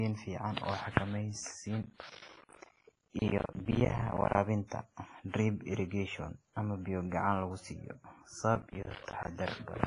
fiican oo xakamaysiin. Iyo biyaha warabinta. Drip irrigation ama biyo gacan lagu siiyo. Sab iyo taxadar bar.